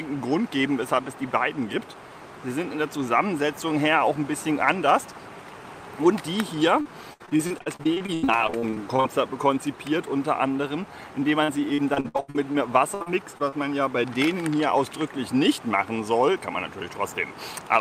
einen Grund geben, weshalb es die beiden gibt. Sie sind in der Zusammensetzung her auch ein bisschen anders. Und die hier, die sind als Babynahrung konzipiert unter anderem, indem man sie eben dann doch mit Wasser mixt, was man ja bei denen hier ausdrücklich nicht machen soll. Kann man natürlich trotzdem, aber